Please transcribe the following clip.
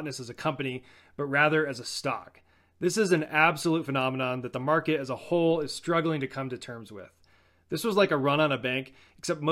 hotness as a company, but rather as a stock. This is an absolute phenomenon that the market as a whole is struggling to come to terms with. This was like a run on a bank, except